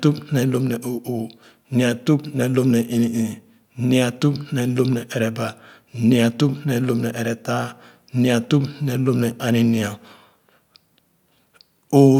tup ne w̃p ne o'oo, nua tup ne w̃p ne onu-ii, nua tup ne w̃pne ereba, nua tup ne w̃p ne eretaa, nua tup ne w̃p ne ani-nia, o'oo